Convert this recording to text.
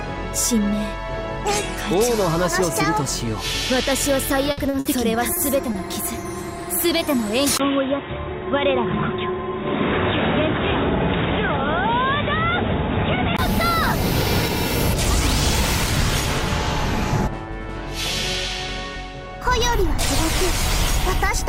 神明王の話をするとしよう私は最悪の責それは全ての傷全ての怨恨を癒す我らが故郷私